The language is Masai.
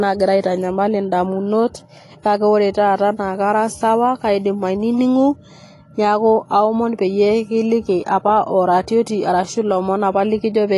nagira aitanyamal indamunot naake ore taata kataa sawa kaidim ainining'o, neeku aomon peyie kiliki apa oratioti arashu ilomon apa lekijo